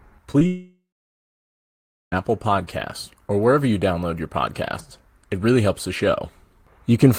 Please Apple Podcasts or wherever you download your podcasts. It really helps the show. You can